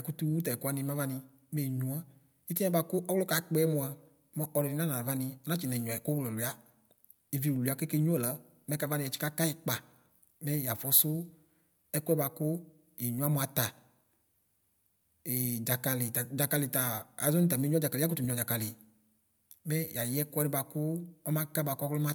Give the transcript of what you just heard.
yakʋtʋ wʋ tɛkʋ wani mavani menyʋa itiɛ bʋakʋ ɔwlɔ kakpɛ mʋa mɛ ɔlɔdi nanavani ɔnatsi nenyʋa ɛkʋ lʋlʋɩa wi lʋlʋɩa kɛkenyʋa la mɛkavani ɛtsika kayɩ ɩkpa mɛ yafʋsʋ ɛkʋa bʋakʋ yenʋau mʋ ata e dzakali dzakalita azɔnʋ tamenyva dzakali yakʋtʋ nyva dzakali mɛ yayɛ skʋ wam bʋakʋ ɔmaka bʋakʋ ɔwlɔ